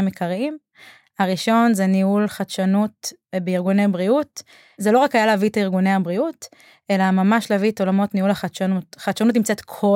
עיקריים. הראשון זה ניהול חדשנות בארגוני בריאות. זה לא רק היה להביא את ארגוני הבריאות, אלא ממש להביא את עולמות ניהול החדשנות. חדשנות נמצאת כל